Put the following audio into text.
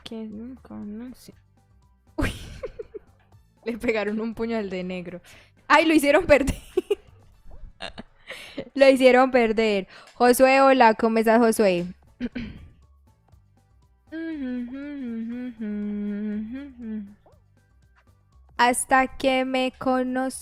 Le pegaron un puñal de negro. ¡Ay, lo hicieron perder! lo hicieron perder. Josué, hola, ¿cómo estás, Josué? Hasta que me conoció,